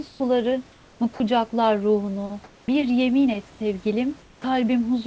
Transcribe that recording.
suları mı kucaklar ruhunu? Bir yemin et sevgilim, kalbim huzur